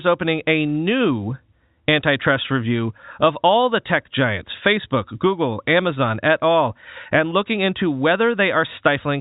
opening a new antitrust review of all the tech giants Facebook, Google, Amazon, et al., and looking into whether they are stifling